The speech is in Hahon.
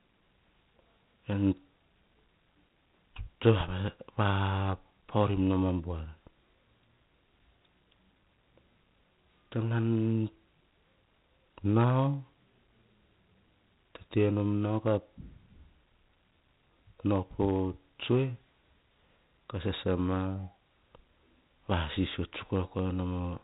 evian tsa paurim noma buar. Taim nan nau, tete nom nau, nau po tsue, sasa ma va sisio tsuk rova nom.